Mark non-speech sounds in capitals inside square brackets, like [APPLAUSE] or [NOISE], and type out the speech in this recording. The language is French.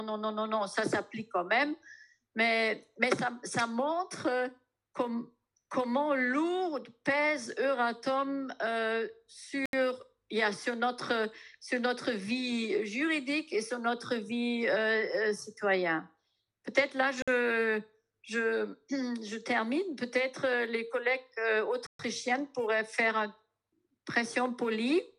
non, non, non, non, ça s'applique quand même. Mais, mais ça, montre euh, comment lourd pèse Euratom euh, sur, sur, notre, sur notre vie juridique et sur notre vie euh, euh, citoyenne. Peut-être là, je, je, [CLEARS THROAT] je termine. Peut-être les collègues autrichiennes pourraient faire une pression polie